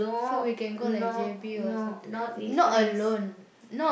so we can go like J_B or something not alone not